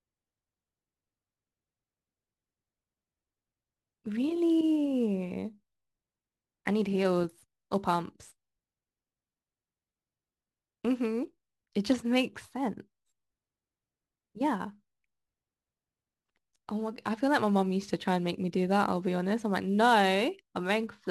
Really? I need heels or pumps. hmm It just makes sense. Yeah. Oh my, I feel like my mom used to try and make me do that, I'll be honest. I'm like, no, I'm wearing flats.